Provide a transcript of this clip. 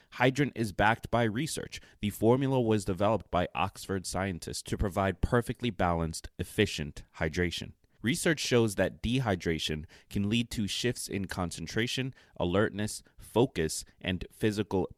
Hydrant is backed by research. The formula was developed by Oxford scientists to provide perfectly balanced, efficient hydration. Research shows that dehydration can lead to shifts in concentration, alertness, focus, and physical